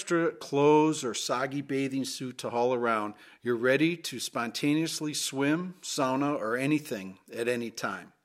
extra clothes or soggy bathing suit to haul around, you're ready to spontaneously swim, sauna, or anything at any time.